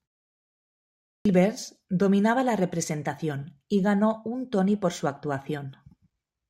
Silvers dominaba la representación, y ganó un Tony por su actuación.